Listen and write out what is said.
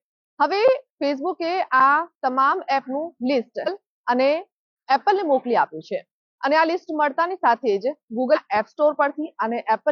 હવે ફેસબુકે આ તમામ એપનું લિસ્ટ અને એપલને મોકલી આપ્યું છે અને આ લિસ્ટ મળતાની સાથે જ ગૂગલે એપ સ્ટોર પરથી અને એપલે